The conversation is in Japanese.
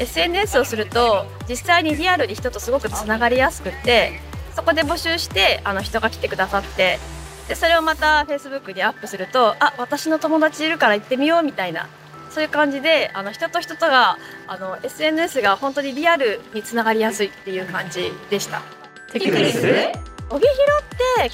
SNS をすると実際にリアルに人とすごくつながりやすくてそこで募集してあの人が来てくださってでそれをまた Facebook にアップするとあ私の友達いるから行ってみようみたいなそういう感じであの人と人とがあの SNS が本当にリアルにつながりやすいっていう感じでした。テクニス帯広って